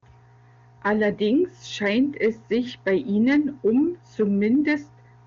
Allerdings scheint es sich bei ihnen um zumindest